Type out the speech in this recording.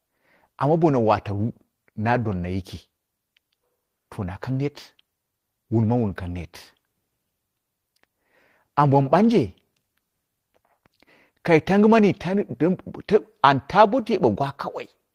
amma bona watawu na ɗonna yiki, to na kang neet, wuung wuu kang neet ambo mɨ ɓanje kai tangh mani tan tang au tu bo deɓe gwa kawai,